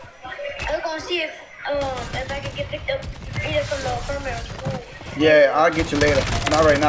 was gonna see if um if I could get picked up yeah, I'll get you later. Not right now